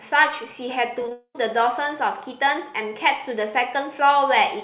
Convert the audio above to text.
such she had to the dozens of kittens and cats to the second floor where it